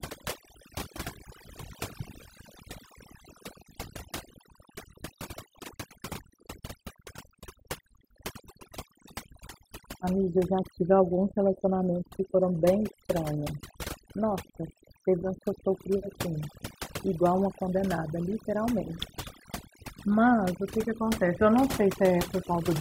Amiga, eu já tive alguns relacionamentos que foram bem estranhos. Nossa, teve uns que eu sofri assim, igual uma condenada, literalmente. Mas o que que acontece? Eu não sei se é por causa do